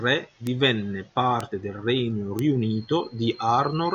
Re divenne parte del Regno Riunito di Arnor